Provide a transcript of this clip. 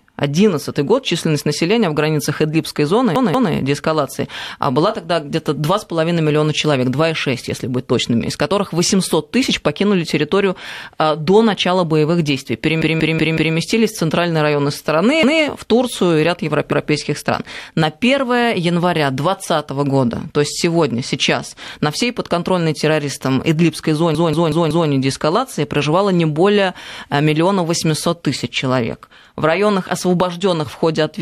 2011 год численность населения в границах Идлибской зоны деэскалации а, была тогда где-то 2,5 миллиона человек, 2,6, если быть точными, из которых 800 тысяч покинули территорию а, до начала боевых действий, переместились в центральные районы страны, в Турцию и ряд европейских стран. На 1 января 2020 года, то есть сегодня, сейчас, на всей подконтрольной террористам Идлибской зоне деэскалации проживало не более а, миллиона 800 тысяч человек. В районах, освобожденных в ходе